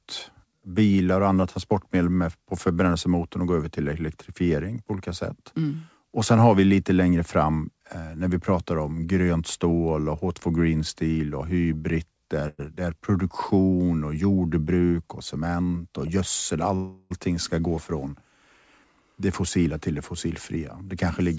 bilar och andra transportmedel med på förbränningsmotorn och gå över till elektrifiering på olika sätt. Mm. Och sen har vi lite längre fram eh, när vi pratar om grönt stål och hot for green steel och hybrid där produktion och jordbruk och cement och gödsel, allting ska gå från det fossila till det fossilfria. Det kanske